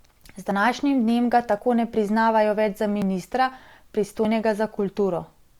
Z današnjim dnem ga tako ne priznavajo več za ministra, pristojnega za kulturo.